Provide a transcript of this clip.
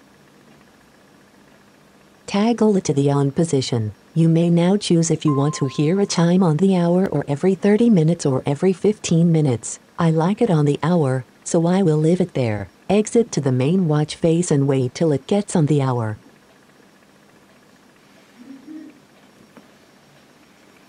Toggle it to the on position. You may now choose if you want to hear a chime on the hour or every 30 minutes or every 15 minutes. I like it on the hour, so I will leave it there. Exit to the main watch face and wait till it gets on the hour.